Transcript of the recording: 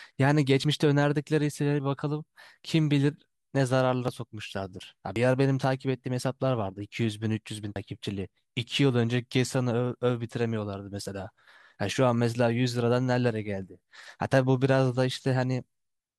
Yani geçmişte önerdikleri hisselere bir bakalım. Kim bilir ne zararlara sokmuşlardır. Ha, bir yer benim takip ettiğim hesaplar vardı. 200 bin 300 bin takipçili. 2 yıl önce Gesan'ı öv, öv bitiremiyorlardı mesela. Ha şu an mesela 100 liradan nerelere geldi? Ha tabii bu biraz da işte hani